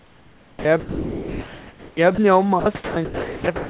يا يا ابني هم اصلا انت عارف احنا